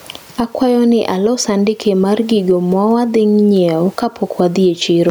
Akwayo ni alos andike mar gigo mawadhi nyiewo kapok wadhi e chiro.